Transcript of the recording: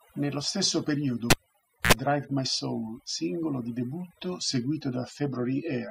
Nello stesso periodo "Drive My Soul", singolo di debutto seguito da "February Air".